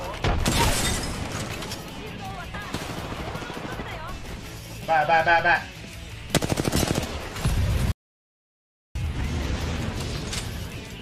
バイバイバイバイ